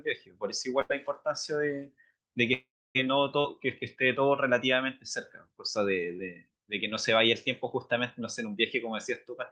viaje. Por eso igual la importancia de, de que no todo, que, que esté todo relativamente cerca, cosa de, de- de que no se vaya el tiempo justamente, no sé, en un viaje como decías tú, Cast,